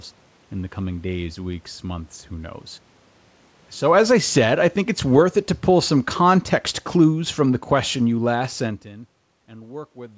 in the coming days, weeks, months, who knows. So, as I said, I think it's worth it to pull some context clues from the question you last sent in and work with